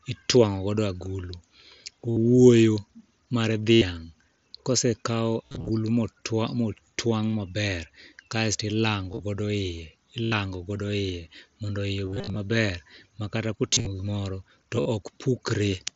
itwang'o godo agulu. Owuoyo mar dhiang' kosekaw agulu motwang' maber kasti lango godo iye ilango godo iye mondo iye obed maber ma kata koting'o gimoro to ok pukre.